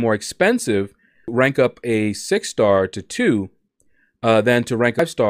more expensive rank up a six star to two uh, than to rank five